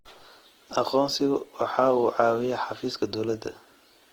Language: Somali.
Aqoonsigu waxa uu caawiyaa xafiiska dawladda.